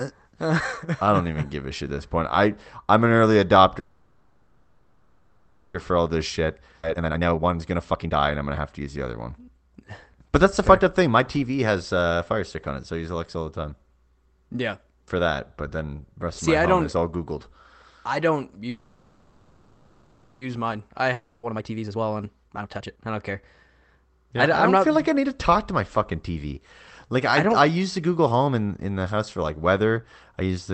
I don't even give a shit at this point. I I'm an early adopter for all this shit, it, and then I know one's gonna fucking die, and I'm gonna have to use the other one. But that's the Fair. fucked up thing. My TV has a uh, Fire Stick on it, so I use Alexa all the time. Yeah. For that, but then the rest See, of my I home don't, is all Googled. I don't use mine. I one of my TVs as well, and I don't touch it. I don't care. Yeah, I, I, don't not... feel like I need to talk to my fucking TV. Like I, I, don't... I use the Google Home in, in the house for like weather. I use the